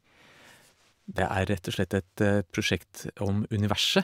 Det er rett og slett et prosjekt om universet.